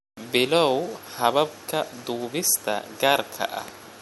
Bilow hababka duubista gaarka ah.